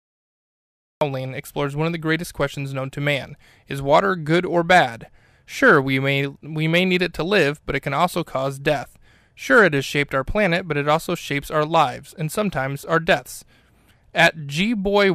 enthusiast Dowling explores one of the greatest questions known to man Is water good or bad? Sure, we may, we may need it to live, but it can also cause death. Sure, it has shaped our planet, but it also shapes our lives, and sometimes our deaths. At